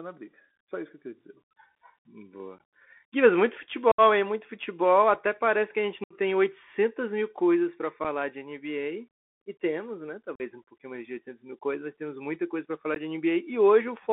na briga. Só isso que eu queria dizer, Lucas. Boa. Guilherme, muito futebol, hein? Muito futebol. Até parece que a gente tem 800 mil coisas para falar de NBA. E temos, né? Talvez um pouquinho mais de 800 mil coisas, mas temos muita coisa para falar de NBA. E hoje o